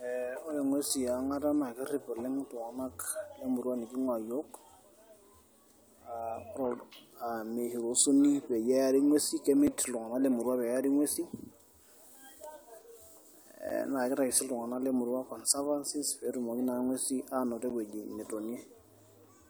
woore ng'uesi eang''ata naa kerip oleng iltunganak lemurua likinguaa yioo miruhusuni peari ng'uesi kemit iltunganak peari ng'uesi naa kitayu sii iltunganak conservancies petumoki naa ng'uesi anoto ewueji natonie